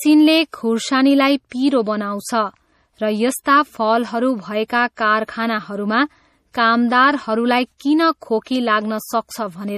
खुर्सानीलाई पिरो बनाउँछ र यस्ता फलहरू भएका कारखानाहरूमा कामदारहरूलाई किन खोकी लाग्न सक्छ भनेर